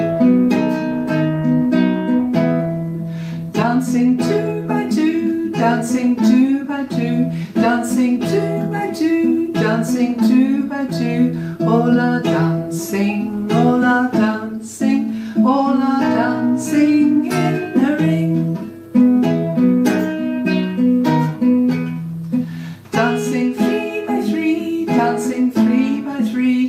Dancing two by two, dancing two by two, dancing two by two, dancing two.